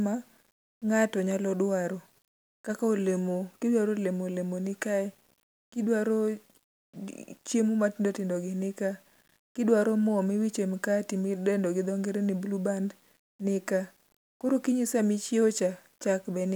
ma ngáto nyalo dwaro. Kaka olemo, ka idwaro olemo, olemo ni kae. Kidwaro chiemo matindo tindo gi nik ka. Ka idwaro mo ma iwicho e mkati, mi dendo gi dho ngere ni blueband ni ka. Koro okinyi sama ichiewo cha, chak be